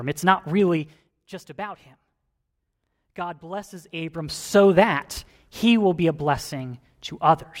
it's not really just about him. God blesses Abram so that he will be a blessing to others.